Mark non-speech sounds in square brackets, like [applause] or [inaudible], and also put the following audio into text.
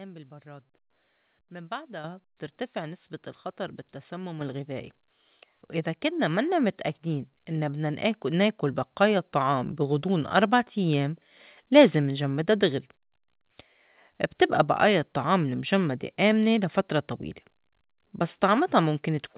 بالبرّاد من بعدا بترتفع نسبة الخطر بالتسمُّم الغِذائي، [noise] وإذا كنّا منّا متأكدين إنّا بدنا نآكل- ناكُل بقايا الطّعام بي غُضون أربع تيّام لازِم نجمِّدا دغري، بتبقى بئايا الطّعام المجمّدة آمنة لفترة طويلة، بس طعمتا مُمكن تكون